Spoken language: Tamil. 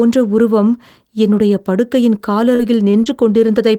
போன்ற உருவம் என்னுடைய படுக்கையின் காலருகில் நின்று கொண்டிருந்ததைப்